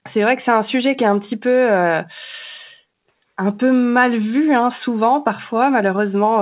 C'est vrai que c'est un sujet qui est un petit peu, euh, un peu mal vu, hein, souvent, parfois, malheureusement,